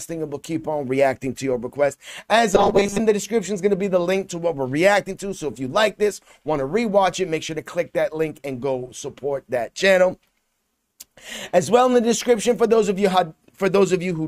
and we'll keep on reacting to your request. As always, in the description is going to be the link to what we're reacting to. So if you like this, want to rewatch it, make sure to click that link and go support that channel. As well in the description for those of you for those of you who